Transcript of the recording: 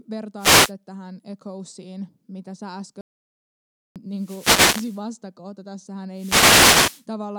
vertaa nyt tähän Echoesiin, mitä sä äsken niin kuin, tosi vastakohta. Tässähän ei niin kuin, tavallaan